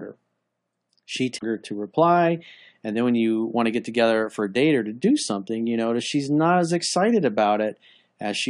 She takes longer to reply. And then when you want to get together for a date or to do something, you notice she's not as excited about it as she